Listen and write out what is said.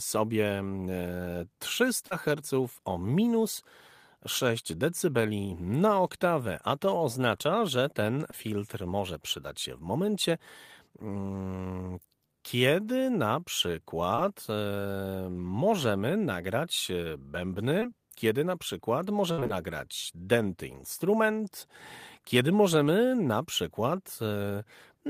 sobie 300 Hz o minus 6 6 dB na oktawę, a to oznacza, że ten filtr może przydać się w momencie, mm, kiedy na przykład e, możemy nagrać e, bębny kiedy na przykład możemy nagrać dęty instrument, kiedy możemy na przykład e,